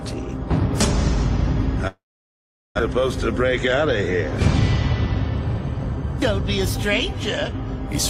How's supposed to break out of here? Don't be a stranger. He